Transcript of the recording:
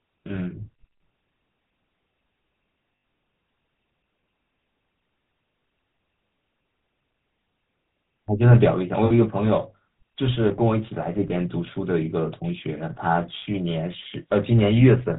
嗯。还真的表一下，我一个朋友，就是跟我一起来这边读书的一个同学，他去年是呃今年一月份，